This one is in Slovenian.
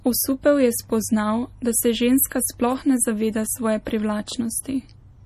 Osupel je spoznal, da se ženska sploh ne zaveda svoje privlačnosti.